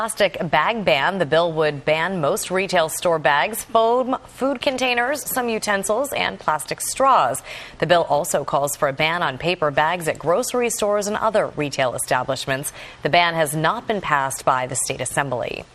plastic bag ban. The bill would ban most retail store bags, foam, food containers, some utensils, and plastic straws. The bill also calls for a ban on paper bags at grocery stores and other retail establishments. The ban has not been passed by the state assembly.